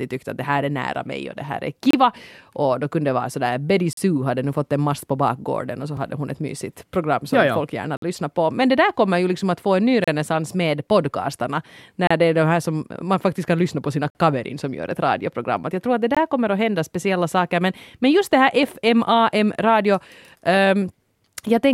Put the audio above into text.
de tyckte att det här är nära mig och det här är kiva. Och då kunde det vara sådär, Betty Sue hade nu fått en mast på bakgården och så hade hon ett mysigt program som ja, ja. folk gärna lyssnar på. Men det där kommer ju liksom att få en ny renässans med podcastarna. När det är de här som man faktiskt kan lyssna på sina kaverin som gör ett radioprogram. Att jag tror att det där kommer att hända speciella saker. Men, men just det här FMAM radio um, jag